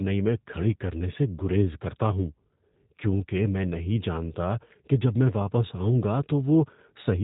چنئی میں کھڑی کرنے سے گریز کرتا ہوں کیونکہ میں نہیں جانتا کہ جب میں واپس آؤں گا تو وہ صحیح